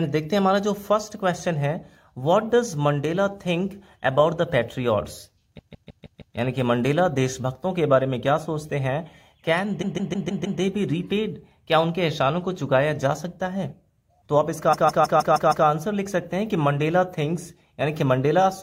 देखते हैं हमारा जो फर्स्ट क्वेश्चन है what does Mandela think about the patriots यानी कि मंडेला देशभक्तों के बारे में क्या सोचते हैं कैन दे बी रीपेड क्या उनके एहसानों को चुकाया जा सकता है तो आप इसका आंसर लिख सकते हैं कि मंडेला थिंक्स यानी कि मंडेला